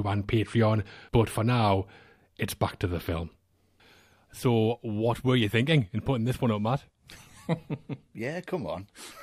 and Patreon. But for now, it's back to the film. So what were you thinking in putting this one up, Matt? yeah, come on.